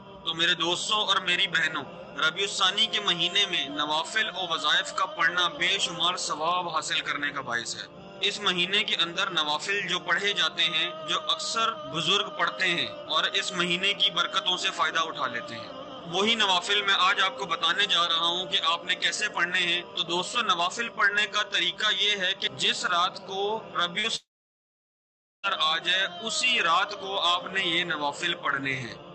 ہیں تو میرے دوستوں اور میری بہنوں ربیع سانی کے مہینے میں نوافل اور وظائف کا پڑھنا بے شمار ثواب حاصل کرنے کا باعث ہے اس مہینے کے اندر نوافل جو پڑھے جاتے ہیں جو اکثر بزرگ پڑھتے ہیں اور اس مہینے کی برکتوں سے فائدہ اٹھا لیتے ہیں وہی نوافل میں آج آپ کو بتانے جا رہا ہوں کہ آپ نے کیسے پڑھنے ہیں تو دوستو نوافل پڑھنے کا طریقہ یہ ہے کہ جس رات کو ربیعانی نظر آ جائے اسی رات کو آپ نے یہ نوافل پڑھنے ہیں